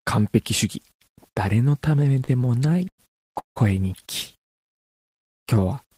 完璧主義、誰のためでもない声日記。今日は